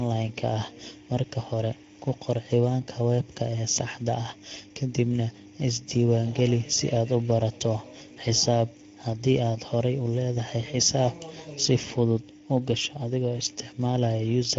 online ka ah. Marka hore, ku qor ciwaanka webka ee saxda ah, kadibna iska diiwaangeli si aad u abuurto xisaab. Haddii aad horey u leedahay xisaab, si fudud u gasho adigoo isticmaalaya